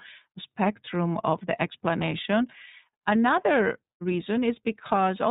spectrum of the explanation. Another reason is because